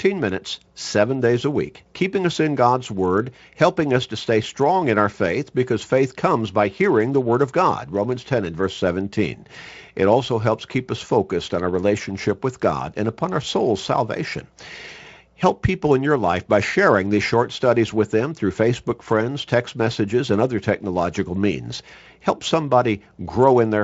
minutes, seven days a week, keeping us in God's Word, helping us to stay strong in our faith because faith comes by hearing the Word of God, Romans 10 and verse 17. It also helps keep us focused on our relationship with God and upon our soul's salvation. Help people in your life by sharing these short studies with them through Facebook friends, text messages, and other technological means. Help somebody grow in their